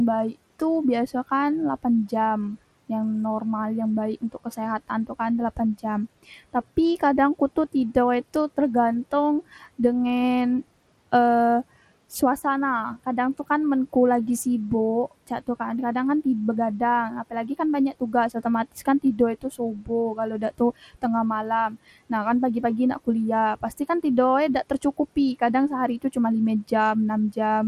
baik tu biasokan lapan jam yang normal yang baek ontok kesehatan tu kan delapan jam tapi kadang ku tu tidoe tu tergantong dengen e suasana kadang tu kan men ku lagi sibok cak tu kan kadang kan ti begadang apelagi kan banyak tugas otomatiskan tido e tu shuboh kalo dak tu tengah malam nah kan pagi pagi nak kuliah pastikan tideo dak tercukupi kadang sehari tu cuma lime jam nam jam